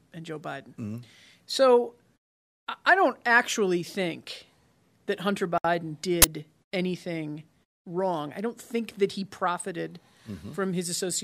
and, Joe Biden. Mm-hmm. So I don't actually think that Hunter Biden did anything wrong. I don't think that he profited mm-hmm. from his